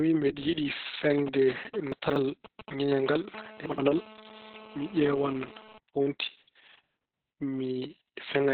mbeɗa yiɗi feŋde natal ñeñangal e ɓalal, mi ƴeewan poonti, mi feŋa